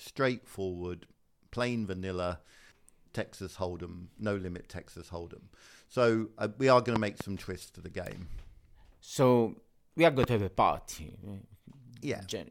straightforward, plain vanilla. Texas Hold'em, no limit Texas Hold'em. So uh, we are going to make some twists to the game. So we are going to have a party yeah